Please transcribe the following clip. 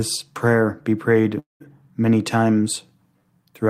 this prayer be prayed many times throughout